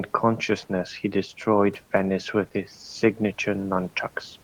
consciousness, he destroyed Venis with his signature Nunchucks.